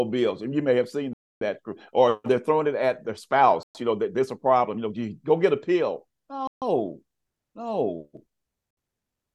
automobiles and you may have seen that or they're throwing it at their spouse you know that there's a problem you know you go get a pill no, no.